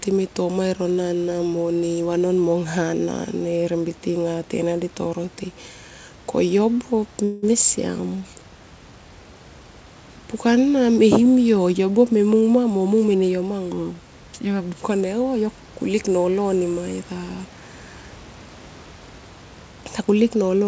time tomae e rona ana mone vanon mong ngha ana ne herbiti anga tena di to rorti. Ko yo buop me siam. Pukana me him yo, yo buop me mung ma mo mung mene yo ma. Yo me mungkone yo kulik nolo nima yota.